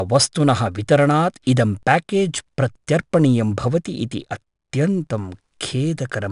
वस्तुनः वितरणात् इदं प्याकेज् प्रत्यर्पणीयं भवति इति अत्यन्तं खेदकरं